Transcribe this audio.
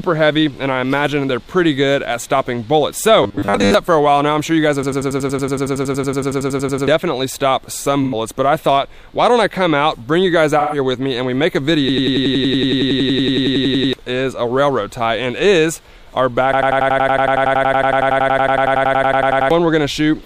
heavy, and I imagine they're pretty good at stopping bullets. So we've had these up for a while now. I'm sure you guys have definitely stop some bullets, but I thought, why don't I come out, bring you guys out here with me and we make a video is a railroad tie and is our backstop one we're gonna shoot